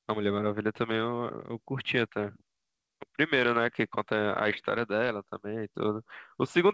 A Mulher Maravilha também eu, eu curti até. Primeiro, né, que conta a história dela também e tudo. O segundo